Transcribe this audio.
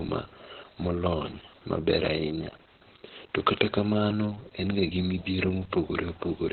ma olony maber ahinya to kata kamano en ga gi midhiero ma opogore opogorwe